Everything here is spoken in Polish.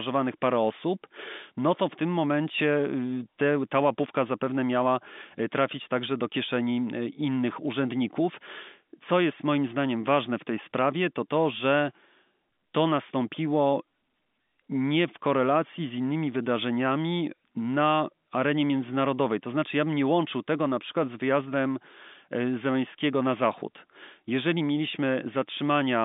zaangażowanych parę osób, no to w tym momencie y, te, ta łapówka zapewne miała y, trafić także do kieszeni innych urzędników. Co jest moim zdaniem ważne w tej sprawie, to to, że to nastąpiło nie w korelacji z innymi wydarzeniami na arenie międzynarodowej. To znaczy, ja bym nie łączył tego na przykład z wyjazdem E, Zeleńskiego na zachód. Jeżeli mieliśmy zatrzymania